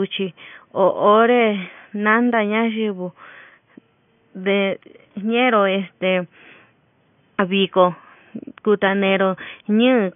luchi, ho onre nanda na'a yinguo nde ñenro este viko kutañenro ñeu